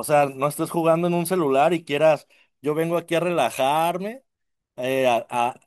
sea, no estés jugando en un celular y quieras, yo vengo aquí a relajarme eh, a- a-